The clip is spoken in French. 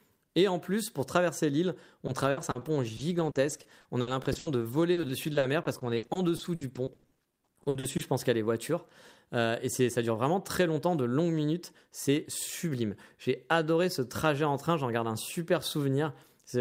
Et en plus, pour traverser l'île, on traverse un pont gigantesque. On a l'impression de voler au-dessus de la mer parce qu'on est en dessous du pont. Au-dessus, je pense qu'il y a les voitures. Euh, et ça dure vraiment très longtemps, de longues minutes. C'est sublime. J'ai adoré ce trajet en train. J'en garde un super souvenir.